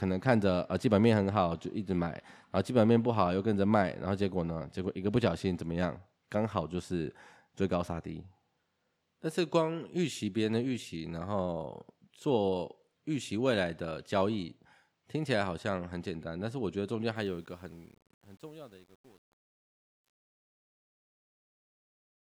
能看着呃基本面很好就一直买，然后基本面不好又跟着卖，然后结果呢？结果一个不小心怎么样？刚好就是追高杀低。但是光预期别人的预期，然后做。预期未来的交易听起来好像很简单，但是我觉得中间还有一个很很重要的一个过程，这嗯，很多时候是